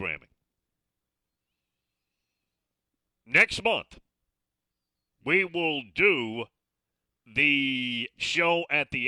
programming. Next month, we will do the show at the